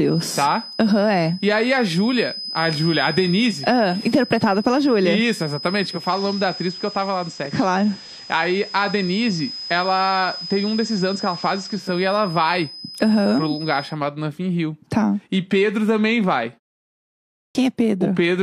Deus. Tá? Aham, uhum, é. E aí a Júlia, a Júlia, a Denise. Uhum, interpretada pela Júlia. Isso, exatamente. Que eu falo o nome da atriz porque eu tava lá no set. Claro. Aí a Denise, ela tem um desses anos que ela faz inscrição e ela vai uhum. pro lugar chamado Nothing Hill. Tá. E Pedro também vai. Quem é Pedro? O Pedro